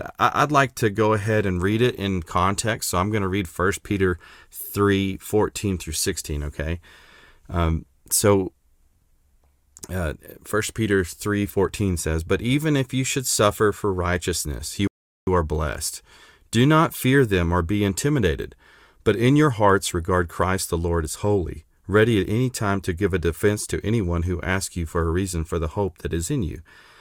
but I'd like to go ahead and read it in context. So I'm going to read First Peter 3 14 through 16, okay? Um, so uh, Peter 3 14 says, But even if you should suffer for righteousness, you are blessed. Do not fear them or be intimidated, but in your hearts regard Christ the Lord as holy, ready at any time to give a defense to anyone who asks you for a reason for the hope that is in you.